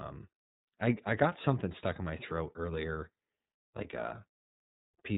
Um, I I got something stuck in my throat earlier, like a piece